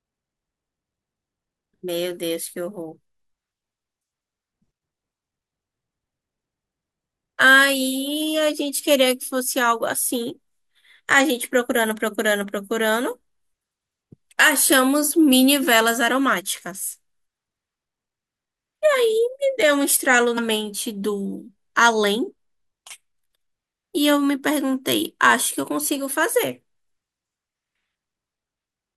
Meu Deus, que horror. Aí a gente queria que fosse algo assim. A gente procurando, procurando, procurando. Achamos mini velas aromáticas. Me deu um estralo mente do além. E eu me perguntei, acho que eu consigo fazer.